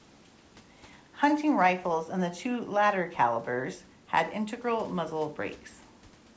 Hunting rifles in the two latter calibers had integral muzzle brakes.